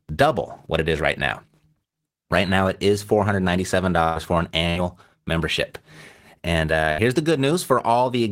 double what it is right now. Right now, it is $497 for an annual membership. And uh, here's the good news for all the